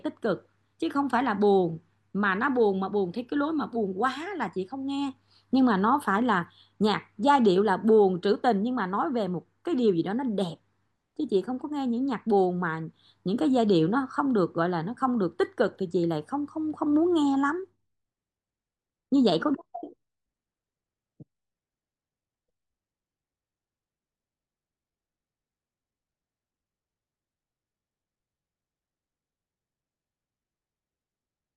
tích cực chứ không phải là buồn mà nó buồn mà buồn theo cái lối mà buồn quá là chị không nghe nhưng mà nó phải là nhạc giai điệu là buồn trữ tình nhưng mà nói về một cái điều gì đó nó đẹp chứ chị không có nghe những nhạc buồn mà những cái giai điệu nó không được gọi là nó không được tích cực thì chị lại không không không muốn nghe lắm như vậy có